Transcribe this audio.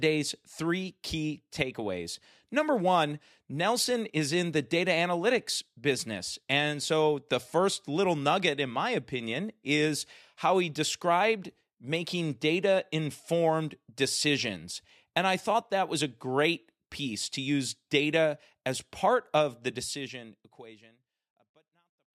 today's three key takeaways. Number one, Nelson is in the data analytics business. And so the first little nugget, in my opinion, is how he described making data informed decisions. And I thought that was a great piece to use data as part of the decision equation, uh, but not the